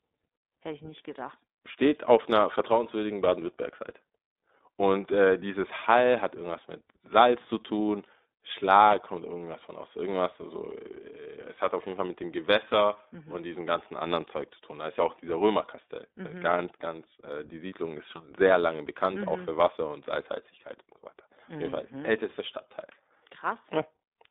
Hätte ich nicht gedacht. Steht auf einer vertrauenswürdigen Baden-Württemberg-Seite. Und äh, dieses Hall hat irgendwas mit Salz zu tun. Schlag kommt irgendwas von aus irgendwas. Also, äh, es hat auf jeden Fall mit dem Gewässer mhm. und diesem ganzen anderen Zeug zu tun. Da ist ja auch dieser Römerkastell. Äh, mhm. Ganz, ganz, äh, die Siedlung ist schon sehr lange bekannt, mhm. auch für Wasser und Salzheizigkeit und so weiter. Auf jeden Fall mhm. ältester Stadtteil. Krass. Ja.